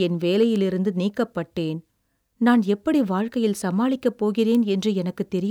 என் வேலையிலிருந்து நீக்கப்பட்டேன், நான் எப்படி வாழ்க்கையில் சமாளிக்கப் போகிறேன் என்று எனக்குத்